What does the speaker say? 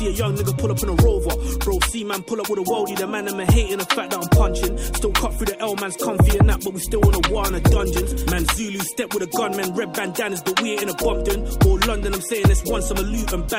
see a young nigga pull up in a rover. Bro, see man pull up with a worldie. The man I'm hating the fact that I'm punching. Still cut through the L, man's comfy and that, but we still on a war in the dungeons. Man, Zulu step with a gun, man red bandanas, but we ain't in a Bumpton. All London, I'm saying this once, I'm a loot and